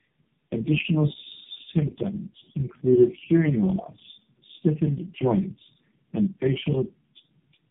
Additional symptoms included hearing loss, stiffened joints, and facial